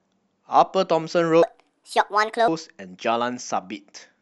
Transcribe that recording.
Upper Thomson Road Siok Wan Close and Jalan Sabit